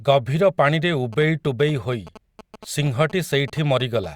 ଗଭୀର ପାଣିରେ ଉବେଇ ଟୁବେଇ ହୋଇ, ସିଂହଟି ସେଇଠି ମରିଗଲା ।